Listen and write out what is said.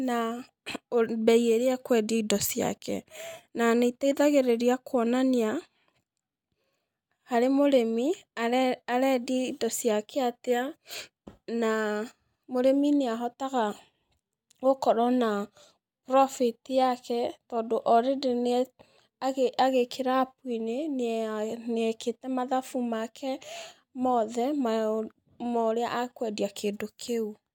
na mbei ĩrĩa ekwendia indo ciake, na nĩteithagĩrĩria kuonania harĩ mũrĩmi are arendia indo ciake atĩa, na, mũrĩmi nĩahotaga gũkorwo na, profit ] yake, tondũ orĩndĩ nĩa, agĩ agĩkĩra App-inĩ, niye nĩekĩte mathabu make mothe maũ ma ũrĩa ekwendia kĩndũ kĩu.